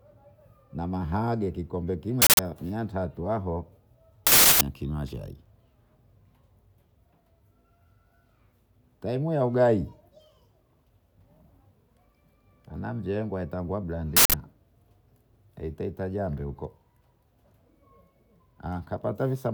na mahage kikombe kimo cha mia tatu hapo namakimachai taimuya ugai namjengwa takuwablandina ketetajambehuko akapate visamaki